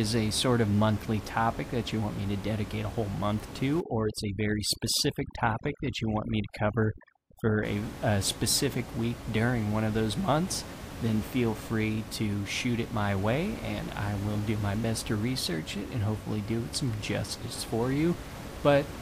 is a sort of monthly topic that you want me to dedicate a whole month to, or it's a very specific topic that you want me to cover for a, a specific week during one of those months, then feel free to shoot it my way and I will do my best to research it and hopefully do it some justice for you. But,